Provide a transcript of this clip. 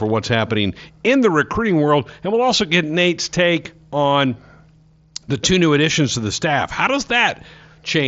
for what's happening in the recruiting world. And we'll also get Nate's take on the two new additions to the staff. How does that – change